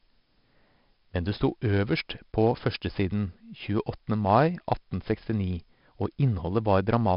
Men det sto øverst på førstesiden 28. mai 1869, og innholdet var